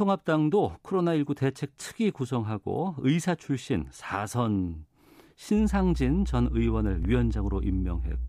미래통합당도 코로나19 대책 특위 구성하고 의사 출신 4선 신상진 전 의원을 위원장으로 임명했고